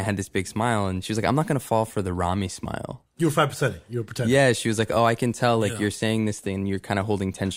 had this big smile. And she was like, I'm not going to fall for the Ramy smile. You were 5%. You were pretending. Yeah. She was like, Oh, I can tell. Like, yeah. you're saying this thing, you're kind of holding tension